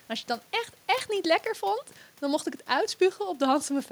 als je het dan echt, echt niet lekker vond, dan mocht ik het uitspugen op de hand van mijn